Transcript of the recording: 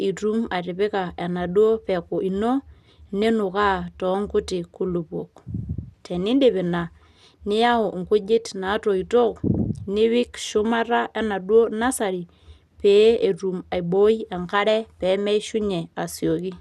itum atipika enaduo peku ino, ninukaa toonkuti kulukuok. Teniidip ina, niau inkujit natoito, nipik shumata enaduo nasari, pe etum aiboi enkare pemeishunye asioki.